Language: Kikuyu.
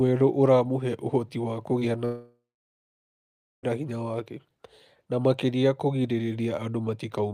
mwerũ ũramũhe ũhoti wa kũgĩa na hinya wake, na makĩria kũgirĩrĩria andũ matikaume.